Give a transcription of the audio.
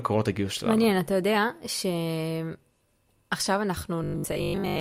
מקורות הגיוס שלנו. מעניין, אתה יודע שעכשיו אנחנו נמצאים אה,